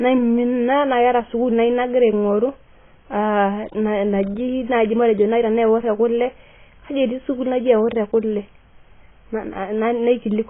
naimiiina nakeeta sukul nai nagira aingoru aaa najii naji matejo nai lekule ,ketii sukul naji eworoekule?na naikilikuan